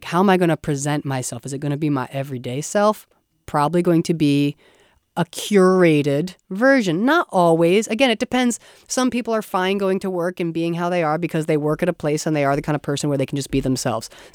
how am I going to present myself? Is it going to be my everyday self? Probably going to be a curated version. Not always. Again, it depends. Some people are fine going to work and being how they are because they work at a place and they are the kind of person where they can just be themselves.